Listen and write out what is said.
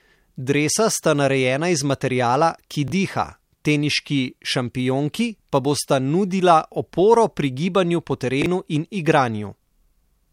Dresa sta narejena iz materiala, ki diha, teniški šampionki pa bosta nudila oporo pri gibanju po terenu in igranju.